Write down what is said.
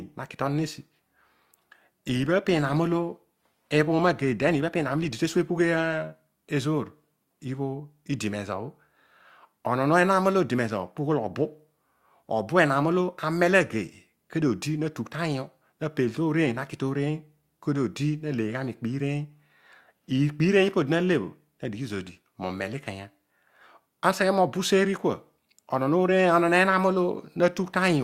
naki to onon esi. iibha pinam olo idi te bhugh ezor. Onon enam olo odi mezo po ughol obu, obiu enam õlo anel ageiy kedio odi na tugh tanyu. na pel toreiny na ki tooreiny kedio odi naleiy gha mikpo ureiny. Ikpo iireiny ipabho odi na le nedighi gha zodi mo mel ikenya. Ana naeghe mobu useeri kua onori enam do na tugh tanyu